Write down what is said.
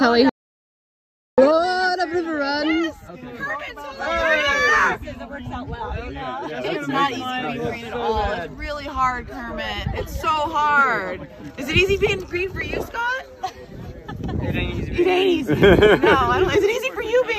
Tully What of Riverrun! It's not easy being green at all. It's really hard, Kermit. It's so hard. Is it easy being green for you, Scott? It ain't easy. It ain't easy. No, I don't. Is it easy for you?